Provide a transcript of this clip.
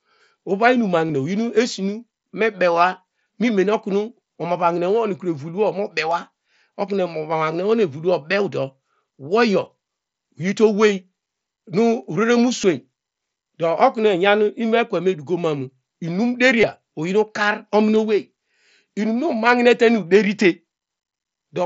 uvay inimahine oyin esinu mobewa mimene oknu omarahnewo nu evulwo mobewa oknu omarahne wo nu evulwo obenodo woyo uyite owey nu ureremu uswein do oknu enyan uneken menu inunderia oyin ukar ominowey inimu imahinte nu uderite do